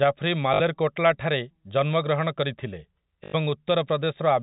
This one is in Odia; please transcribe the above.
ଜାଫ୍ରି ମାଲେର୍‌କୋଟ୍‌ଲା ଠାରେ ଜନ୍ମଗ୍ରହଣ କରିଥିଲେ ଏବଂ ଉତ୍ତର ପ୍ରଦେଶର